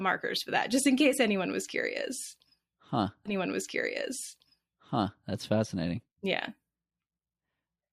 markers for that, just in case anyone was curious. Huh. That's fascinating. Yeah.